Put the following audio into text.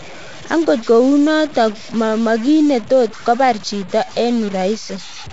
Angot kou notok mo kiit netot kobar chito en uraisi